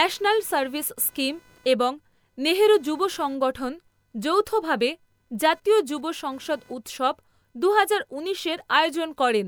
National service scheme এবং নেহরু যুব সংগঠন য়ৌথভাবে জাতীয় যুব সংসদ উৎসব দুহাজার ঊনিশ এর আয়োজন করেন।